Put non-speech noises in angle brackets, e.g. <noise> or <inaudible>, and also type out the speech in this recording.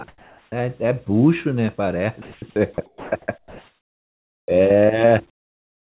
é, é bucho, né? Parece. <laughs> É.